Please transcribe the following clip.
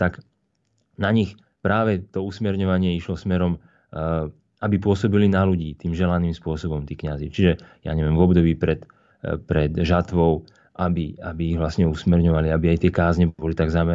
tak na nich práve to usmerňovanie išlo smerom, aby pôsobili na ľudí tým želaným spôsobom tí kňazi. Čiže ja neviem, v období pred pred žatvou, aby, aby ich vlastne usmerňovali, aby aj tie kázne boli tak